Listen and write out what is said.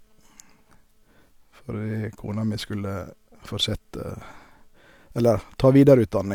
Fordi kona mi skulle fortsette eller ta videreutdanning.